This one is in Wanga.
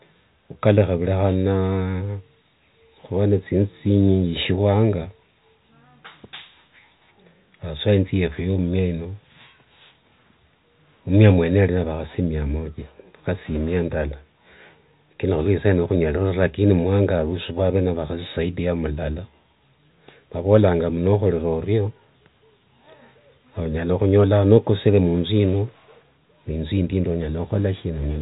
Khukalugha vurekhana khuvaa nde thinzu thinyingi vuangakhaswa inzu yefu yomumia ino, mumia mwene yari nde vhakhasi miamoja, vhakhasi imia ndala lakini khulua isaino khunyarirwa saa lakini khulwaisaino mwanga arusivwa ave na vakhasi zaidi ya mulala vavolanga mbu nokhorere erio onyala khunyola nokosere munzu ino ni inzu indi ino onyala